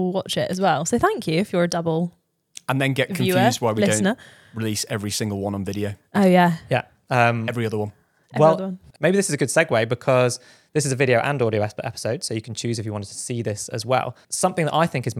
will watch it as well. So thank you if you're a double and then get confused why we listener. don't release every single one on video. Oh yeah. Yeah. Um, every other one. Every well, other one. maybe this is a good segue because this is a video and audio episode, so you can choose if you wanted to see this as well. Something that I think is